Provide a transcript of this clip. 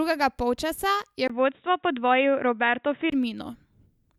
drugega polčasa je vodstvo podvojil Roberto Firmino.